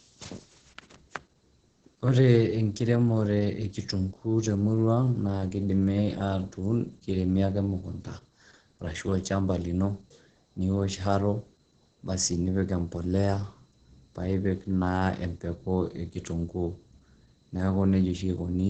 Ore enkiremore e kitunguu te murrua aang' naake idimi atuun kiremi ake emukunda arashu olchamba lino niwosh harrow basi nipik embolea, pae ipik naa embeku e kitunguu. Neeku neija oshi ikuni